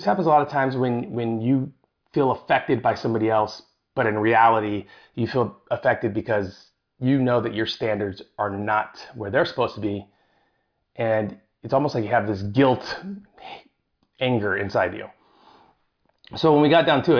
happens a lot of times when when you feel affected by somebody else, but in reality, you feel affected because you know that your standards are not where they're supposed to be, and it's almost like you have this guilt, anger inside you. So when we got down to